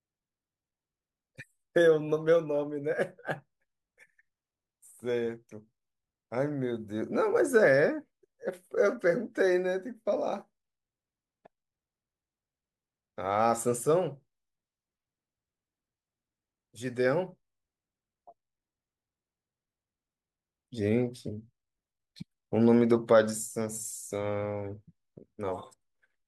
Eu, no meu nome, né? Certo. Ai, meu Deus. Não, mas é. é- Eu perguntei, né? Tem que falar. Ah, Sansão? Gideão? Gente, o nome do pai de Sansão. Não.